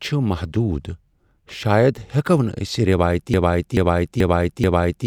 چھ محدود۔ شاید ہیٚکو نہٕ أسۍ روٲیتی